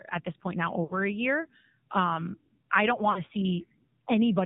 at this point now over a year. Um, I don't want see anybody